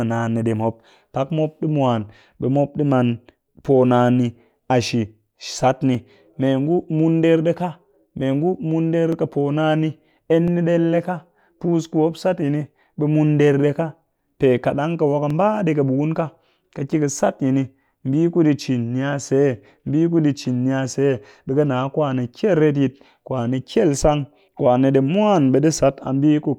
naan ɗi mop, pak mop ɗi mwaan ɓe mop ɗi man poo naan ni a shiit sat ni me ngu mun nder ɗi ka me ngu mun nder ka poo naan ni, en ni ɗel ɗi ka puus ku mop sat yini ɓe mun nder ɗika pe kat ɗang ka wa ka mba ka bukun ka, ka ki ka sat yini mɓii ku ɗi cin ni se, mɓii ku ɗi cin niase, ɓe ka nna kwani kyel retyit, kwani ɗi kyel sang, kwani di mwan ɓe ɗi sat a mɓii ku